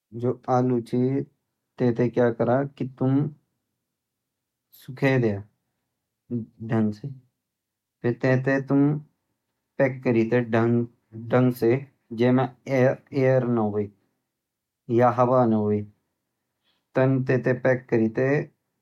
जु आलू छ तै थैं क्या करा कि तुम सुखै द्या ढंग से। फिर तै थैं तुम पैक करी तैं ढंग से जै म एयर न हो या हवा न हो। तन तै थैं पैक करी ते